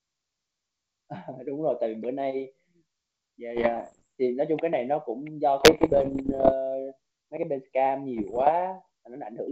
đúng rồi tại vì bữa nay dạ dạ thì nói chung cái này nó cũng do cái cái bên ờ, mấy cái bên scam nhiều quá nó ảnh hưởng